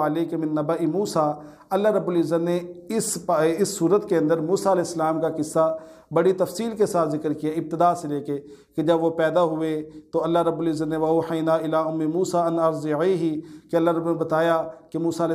علیہ کے نبع موسیٰ اللہ رب نے اس اس صورت کے اندر موسیٰ علیہ السلام کا قصہ بڑی تفصیل کے ساتھ ذکر کیا ابتدا سے لے کے کہ جب وہ پیدا ہوئے تو اللہ رب العزت العظن وحینہ علام میں موسا ہی کہ اللہ رب نے بتایا کہ موسیٰ علیہ